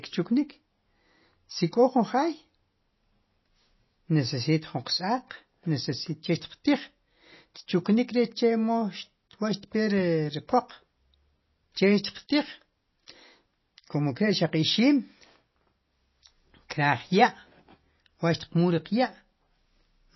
kchuknik, si k'o jun jaay, necesita jun qs-aaq, nececit che xtiqtij, tchuknik ri' chi' chemo, wa' xpetik ri pooq, chee xtiqtiij, kum inkaré xaq ixiim, kraaj ya' wa'xtiqk'muuk riq ya'